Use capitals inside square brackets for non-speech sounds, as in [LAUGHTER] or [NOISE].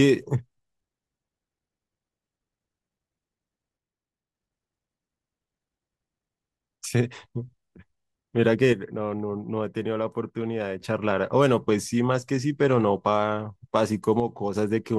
y [LAUGHS] sí, mira que no, no, no he tenido la oportunidad de charlar, o bueno, pues sí, más que sí, pero no para, así como cosas de que